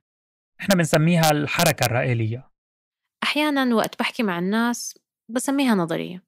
إحنا بنسميها الحركة الرأيلية أحيانا وقت بحكي مع الناس بسميها نظرية